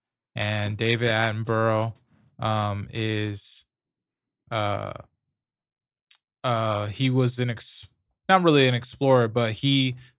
And David Attenborough um, is, uh, uh, he was an ex- not really an explorer, but he